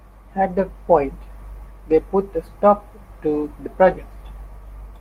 At that point, they put a stop to the project.